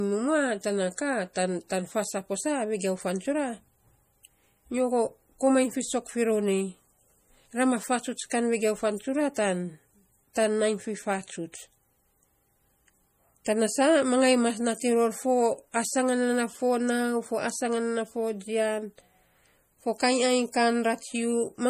mua tana ka, tan tan faa saposa, vegiau fan tsura, nyo komainy fiisok fi ror nei, ra ma fatsuts kan vegiau fan tsura tan tan nainy fifatsuts, tana saa mangaii mas ror fo asangan nana fo nau fo asangan nana fo jian, fo kainy ainy kan ratsu,